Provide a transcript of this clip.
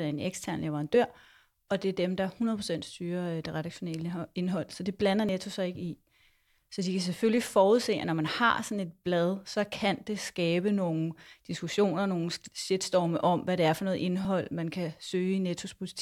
af en ekstern leverandør, og det er dem, der 100% styrer øh, det redaktionelle indhold, så det blander Netto så ikke i. Så de kan selvfølgelig forudse, at når man har sådan et blad, så kan det skabe nogle diskussioner, nogle shitstorme om, hvad det er for noget indhold, man kan søge i Nettos butikker.